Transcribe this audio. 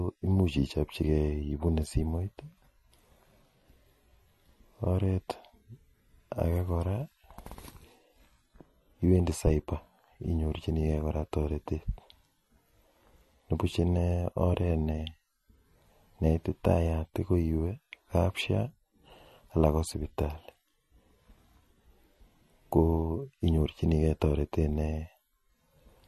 much ichepchike ipune simoit oret age kora ko iwendi cyber inyorchinigei kora toretet nipuch ine oret ne itetitayat ko iwe kap Sha ala ko sipitali ko inyorchinigei toretet ne